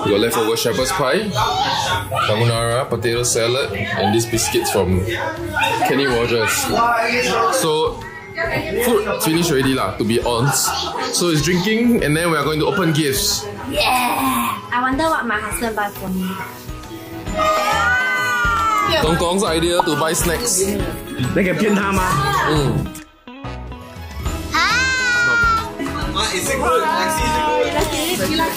We got leftover shepherd's pie, carbonara, potato salad, and these biscuits from Kenny Rogers. So food finished already lah, to be honest. So it's drinking and then we are going to open gifts. Yeah! I wonder what my husband buy for me. Kong Kong's idea to buy snacks. 那个骗他吗？嗯。Ah! What mm. is it good? is it good? You like